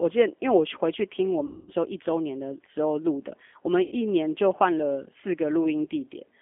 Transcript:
我记得，因为我回去听我们时候一周年的时候录的，我们一年就换了四个录音地点，